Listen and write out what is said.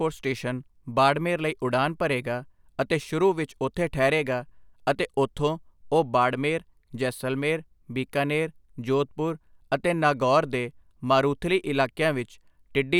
force station Barmer ਲਈ ਉਡਾਨ ਭਰੇਗਾ ਅਤੇ ਸ਼ੁਰੂ ਵਿੱਚ ਉੱਥੇ ਠਹਿਰੇਗਾ ਅਤੇ ਉੱਥੋਂ ਉਹ ਬਾੜਮੇਰ, ਜੈਸਲਮੇਰ, ਬੀਕਾਨੇਰ, ਜੋਧਪੁਰ ਅਤੇ ਨਾਗੌਰ ਦੇ ਮਾਰੂਥਲੀ ਇਲਾਕਿਆਂ ਵਿੱਚ ਟਿੱਡੀ